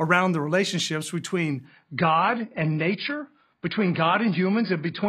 around the relationships between God and nature, between God and humans, and